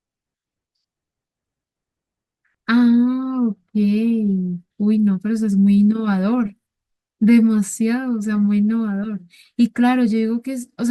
Ah, ok. Uy, no, pero eso es muy innovador. Demasiado, o sea, muy innovador. Y claro, yo digo que es, o sea,